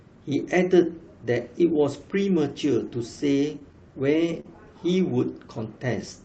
he add that it was premature to say where he would contest